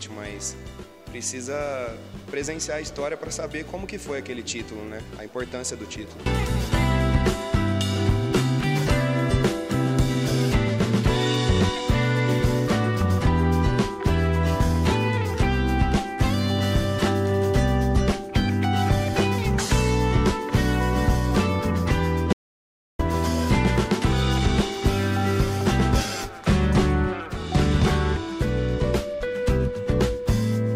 mas precisa presenciar a história para saber como que foi aquele título, né? A importância do título.